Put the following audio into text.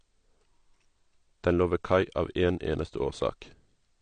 Den lå ved kai av en eneste årsak.